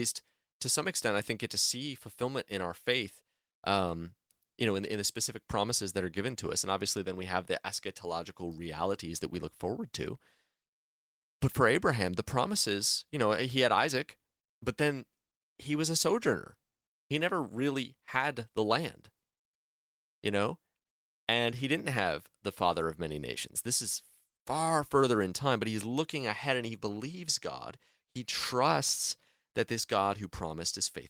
least to some extent I think get to see fulfillment in our faith um, you know, in, in the specific promises that are given to us. And obviously, then we have the eschatological realities that we look forward to. But for Abraham, the promises, you know, he had Isaac, but then he was a sojourner. He never really had the land, you know, and he didn't have the father of many nations. This is far further in time, but he's looking ahead and he believes God. He trusts that this God who promised is faithful